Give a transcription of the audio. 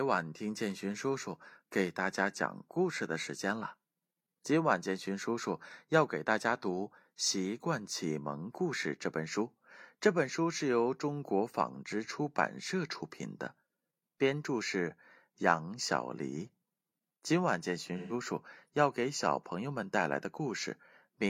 晚听建勋叔叔给大家讲故事的时间了。今晚建勋叔叔要给大家读《习惯启蒙故事》这本书。这本书是由中国纺织出版社出品的，编著是杨小黎。今晚建勋叔叔要给小朋友们带来的故事